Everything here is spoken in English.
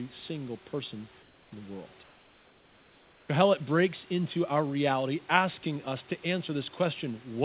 single person in the world. Kohelet breaks into our reality, asking us to answer this question What